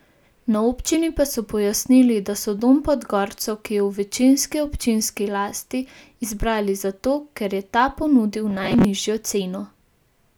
Na občini pa so pojasnili, da so Dom pod gorco, ki je v večinski občinski lasti, izbrali zato, ker je ta ponudil najnižjo ceno.